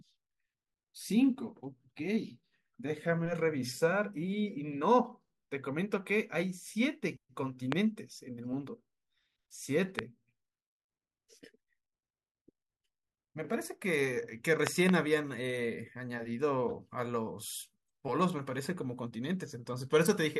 Cinco, ok. Déjame revisar y y no, te comento que hay siete continentes en el mundo. Siete. Me parece que, que recién habían eh, añadido a los polos, me parece, como continentes. Entonces, por eso te dije,